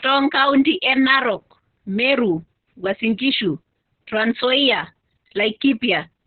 too nkaunti e Narok, Meru, Uasin Gishu, Trans Nzoia, Laikipia